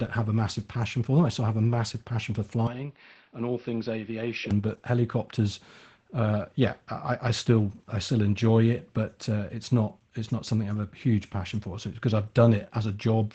don't have a massive passion for them. I still have a massive passion for flying and all things aviation, but helicopters, uh, yeah, I, I, still, I still enjoy it, but uh, it's not it's not something I have a huge passion for. So it's because I've done it as a job